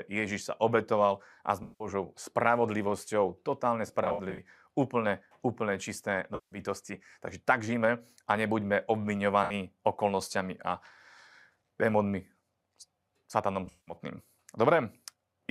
Ježiš sa obetoval a sme Božou spravodlivosťou, totálne spravodliví, úplne, úplne čisté nové bytosti. Takže tak žijeme a nebuďme obviňovaní okolnostiami a démonmi, satanom samotným. Dobre,